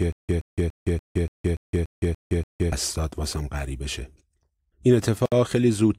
که دستات واسم بشه. این اتفاق خیلی زودتر